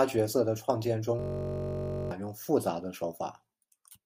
角色的创建中用复杂的手法。